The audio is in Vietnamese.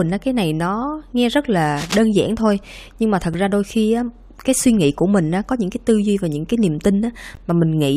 quỳnh á cái này nó nghe rất là đơn giản thôi nhưng mà thật ra đôi khi cái suy nghĩ của mình á có những cái tư duy và những cái niềm tin mà mình nghĩ